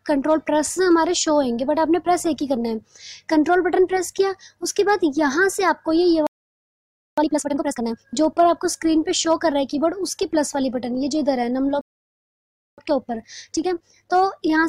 control press हमारे show होंगे but आपने प्रेस एक ही करना है कंट्रोल बटन प्रेस किया उसके बाद यहाँ से आपको ये ये वाली प्लस बटन को प्रेस करना है जो ऊपर आपको स्क्रीन पे शो कर रहा है कीबोर्ड उसकी प्लस वाली बटन ये जो इधर है नमलॉक के ऊपर ठीक है तो यहाँ